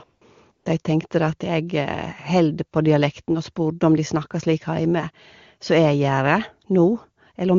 Og de tenkte det at jeg holder på dialekten, og spurte om de snakka slik heime som jeg gjør, nå, eller om